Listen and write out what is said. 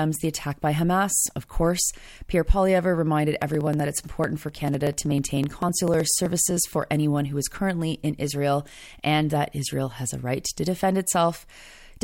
the attack by Hamas, of course. Pierre Poilievre reminded everyone that it's important for Canada to maintain consular services for anyone who is currently in Israel and that Israel has a right to defend itself.